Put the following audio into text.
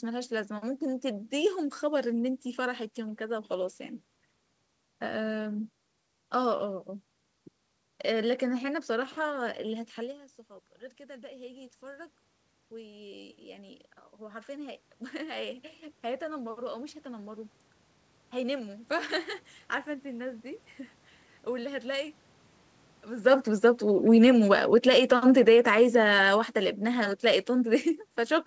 ملهاش لازمة ممكن تديهم خبر ان انتي فرحت يوم كذا وخلاص يعني آم، اه اه آه. آه، لكن احنا بصراحة اللي هتحليها الصحاب غير كده الباقي هيجي يتفرج ويعني هو حرفيا هي... هي... هيتنمروا او مش هيتنمروا هينموا ف... عارفة انت الناس دي واللي هتلاقي بالظبط بالظبط و... وينموا بقى وتلاقي طنط ديت عايزة واحدة لابنها وتلاقي طنط دي فشكرا